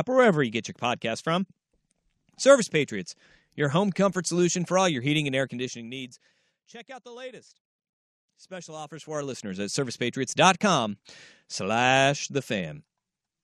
app, or wherever you get your podcast from. Service Patriots, your home comfort solution for all your heating and air conditioning needs. Check out the latest Special offers for our listeners at servicepatriots.com slash the fan.